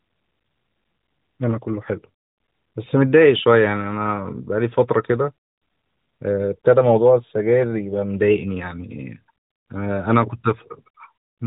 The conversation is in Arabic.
انا كله حلو بس متضايق شويه يعني انا بقالي فتره كده آه، ابتدى موضوع السجاير يبقى مضايقني يعني آه، انا كنت ف...